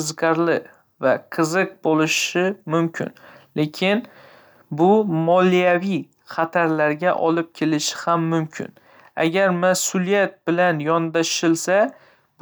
qiziqarli va qiziq bo‘lishi mumkin, lekin bu moliyaviy xatarlarga olib kelishi ham mumkin. Agar mas'uliyat bilan yondashilsa,